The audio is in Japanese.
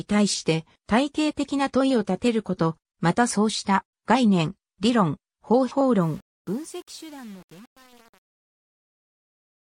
対して体系的な問いを立てること、またそうした概念、理論、方法論、分析手段の限界や妥当性を理解しようと